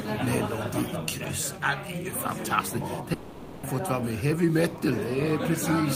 melodikryss. det är ju fantastiskt. fått vara med heavy metal. Det är precis